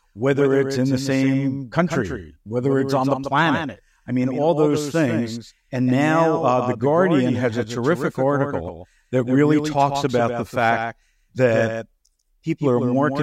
whether it's in the same country, whether it's on the planet I mean, all those things. And now uh, The Guardian has a terrific article that really talks about the fact that people are more